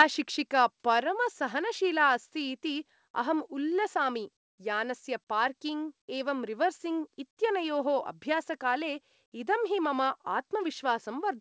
महिलाशिक्षिका परमसहनशीला अस्ति इति अहं उल्लसामि; यानस्य पार्किङ्ग् एवं रिवर्सिङ्ग् इत्यनयोः अभ्यासकाले इदं हि मम आत्मविश्वासं